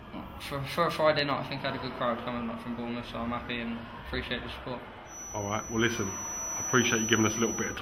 for, for a Friday night. I think I had a good crowd coming from Bournemouth, so I'm happy and appreciate the support. All right. Well, listen. I appreciate you giving us a little bit of